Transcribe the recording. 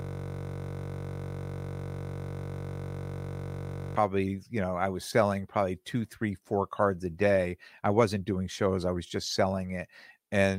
probably, you know, I was selling probably two, three, four cards a day. I wasn't doing shows, I was just selling it. And,